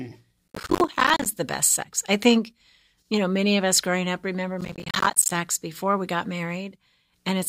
Mm. Who has the best sex? I think, you know, many of us growing up remember maybe hot sex before we got married. And it's